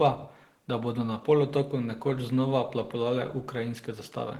da bodo na polotoku nekoč znova plapolale ukrajinske zastave.